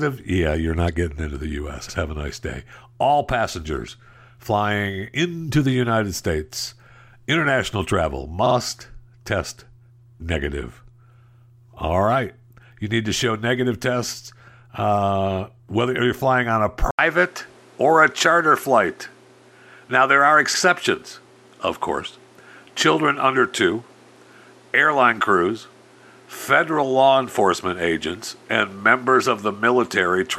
Yeah, you're not getting into the U.S. Have a nice day. All passengers flying into the United States, international travel must test negative. All right, you need to show negative tests uh, whether you're flying on a private or a charter flight. Now there are exceptions, of course. Children under two, airline crews federal law enforcement agents, and members of the military